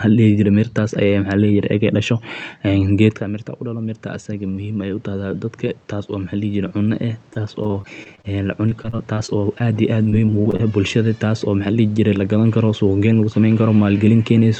dalo. Mirta ayada ah dadka ayey muhim u tahay taas oo cunada ah oo lacuni karo oo aad iyo aad muhim ugu eh bulshada taas oo lagadan karo oo suq geyn lagu sumeyn karo oo maal